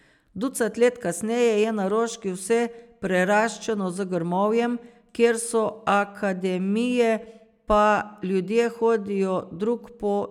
Ducat let kasneje je na Roški vse preraščeno z grmovjem, kjer so akademije, pa ljudje hodijo drug po